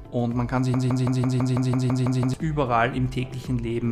Und man kann sich überall im täglichen Leben